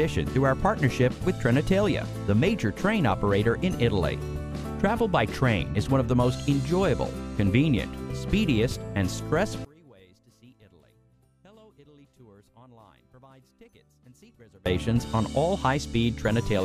tradition through our partnership with Trenitalia, the major train operator in Italy. Travel by train is one of the most enjoyable, convenient, speediest, and stress free ways to see Italy. Hello Italy Tours Online provides tickets and seat reservations on all high speed Trenitalia